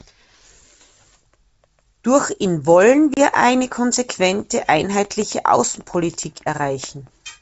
Durch in wollen wir eine konsequente und einheitliche Außenpolitik erreichen.